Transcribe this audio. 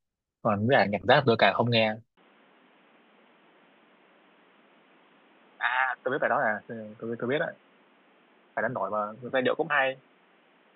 còn với cả nhạc rap tôi càng không nghe à, tôi biết bài đó là tôi tôi biết đấy bài đó nổi mà giai điệu cũng hay